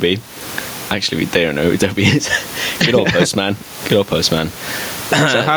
Actually, we don't know who Toby is. Good old postman. Good old postman. so how's have